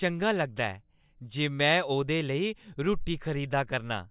चंगा लगदा ऐ जे में ओह्दे लेई रुट्टी खरीदा करनां।